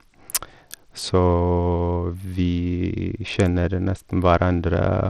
Så vi kjenner nesten hverandre.